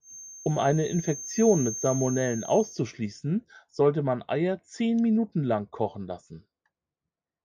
Um eine Infektion mit Salmonellen auszuschließen, sollte man Eier zehn Minuten lang kochen lassen.